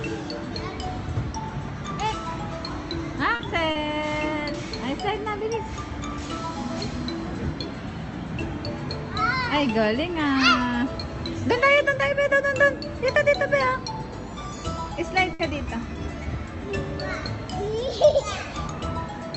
9 p.m. Eh! Axel! Ay, slide na, bilis! Ay, galing ah! Doon tayo, doon tayo, doon, doon, doon! Dito, dito, be ah! Slide ka dito. oh,